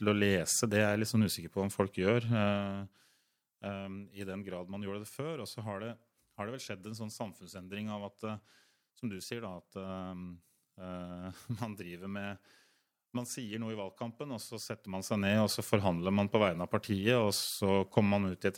til å lese, det er jeg litt sånn usikker på om folk gjør. Eh, eh, I den grad man gjorde det før. Og så har det, har det vel skjedd en sånn samfunnsendring av at, eh, som du sier, da, at man driver med man sier noe i valgkampen, og så setter man seg ned og så forhandler man på vegne av partiet, og så kommer man ut i et